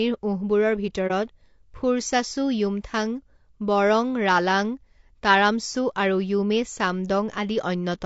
উঁহবোৰৰ ভিতৰত ফুৰচাচু য়ুমথাং বৰং ৰালাং তাৰাম চু আৰু য়ুমে ছামডং আদি অন্যতম।